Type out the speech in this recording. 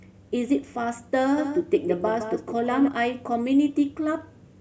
is it faster to take the bus to Kolam Ayer Community Club